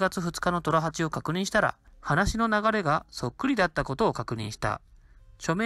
月2日のトラハチを確認したら、話の流れがそっくりだったことを確認した。著名